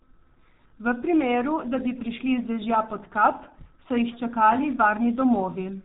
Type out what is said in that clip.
V primeru, da bi prišli z dežja pod kap, so jih čakali varni domovi.